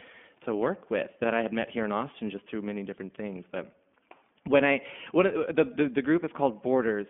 to work with that I had met here in Austin just through many different things, but when I when the, the the, group is called Borders,